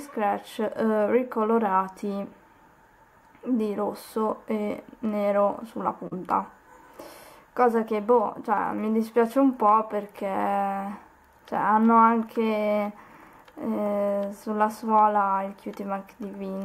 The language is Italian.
Scratch eh, ricolorati di rosso e nero sulla punta cosa che boh cioè, mi dispiace un po' perché cioè, hanno anche eh, sulla suola il cutie mac di vinyl